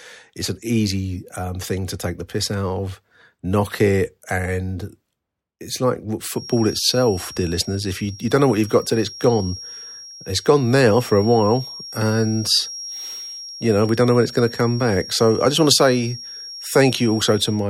it's an easy um, thing to take the piss out of, knock it. And it's like football itself, dear listeners. If you, you don't know what you've got till it's gone, it's gone now for a while. And, you know, we don't know when it's going to come back. So I just want to say, Thank you also to